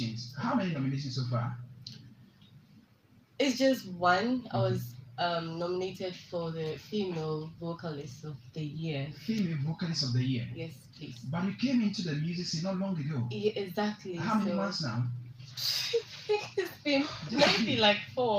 How many nominations so far? It's just one. I hmm. was um, nominated for the female vocalist of the year. Female vocalist of the year. Yes, please. But you came into the music scene not long ago. Yeah, exactly. How many months now? been maybe like four